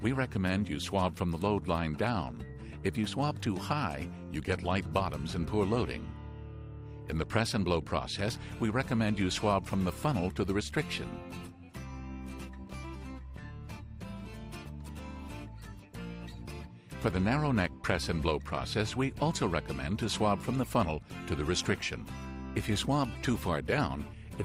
we recommend you swab from the load line down. If you swab too high, you get light bottoms and poor loading. In the press and blow process, we recommend you swab from the funnel to the restriction. For the narrow neck press and blow process, we also recommend to swab from the funnel to the restriction. If you swab too far down, it